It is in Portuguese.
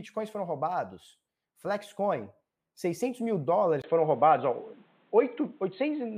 bitcoins foram roubados. Flexcoin, 600 mil dólares foram roubados. Ó, 8,